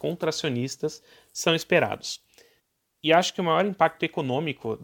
contracionistas, são esperados. E acho que o maior impacto econômico